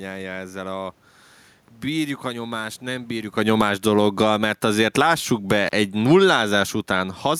bányája ezzel a bírjuk a nyomást, nem bírjuk a nyomást dologgal, mert azért lássuk be, egy nullázás után hazai